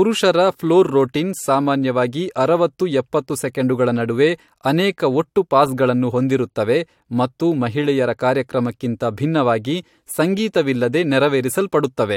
ಪುರುಷರ floor routine ಸಾಮಾನ್ಯವಾಗಿ ಅರವತ್ತು ಎಪ್ಪತ್ತು ಸೆಕೆಂಡುಗಳ ನಡುವೆ ಅನೇಕ ಒಟ್ಟು ಪಾಸ್ಗಳನ್ನು ಹೊಂದಿರುತ್ತವೆ ಮತ್ತು ಮಹಿಳೆಯರ ಕಾರ್ಯಕ್ರಮಕ್ಕಿಂತ ಭಿನ್ನವಾಗಿ, ಸಂಗೀತವಿಲ್ಲದೆ ನೆರವೇರಿಸಲ್ಪಡುತ್ತವೆ.